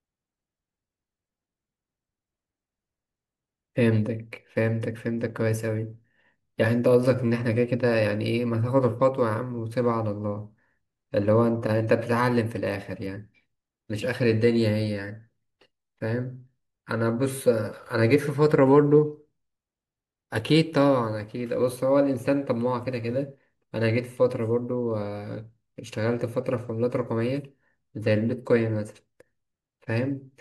فهمتك فهمتك فهمتك كويس اوي يعني انت قصدك ان احنا كده كده يعني ايه ما تاخد الخطوة يا عم وسيبها على الله اللي هو انت انت بتتعلم في الاخر يعني مش اخر الدنيا هي يعني فاهم انا بص انا جيت في فترة برضو اكيد طبعا اكيد بص هو الانسان طماع كده كده انا جيت في فترة برضو آه، اشتغلت فترة في عملات رقمية زي البيتكوين مثلا فاهم